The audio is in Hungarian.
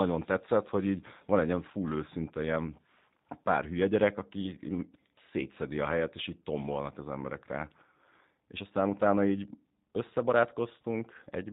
tetszett, hogy így van egy ilyen full őszinte ilyen pár hülye gyerek, aki szétszedi a helyet, és így tombolnak az emberek rá és aztán utána így összebarátkoztunk egyből.